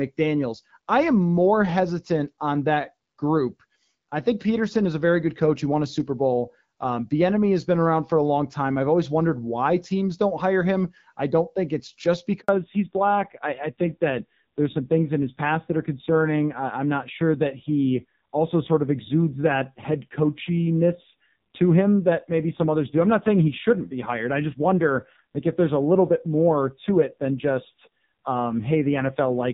McDaniels. I am more hesitant on that group. I think Pederson is a very good coach. He won a Super Bowl. Um, Bieniemy has been around for a long time. I've always wondered why teams don't hire him. I don't think it's just because he's black. I, I think that there's some things in his past that are concerning. I, am not sure that he also sort of exudes that head coachiness to him that maybe some others do. I'm not saying he shouldn't be hired. I just wonder like if there's a little bit more to it than just um, hey, the NFL likes